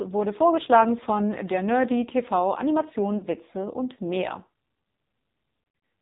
wurde vorgeschlagen von der Nerdy TV Animationen, Witze und mehr.